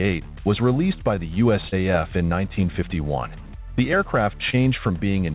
was released by the USAF in 1951. The aircraft changed from being